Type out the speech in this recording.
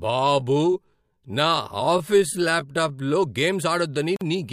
బాబూ, నా ఆఫీసు ల్యాప్టాప్లో గేమ్స్ ఆడొద్దని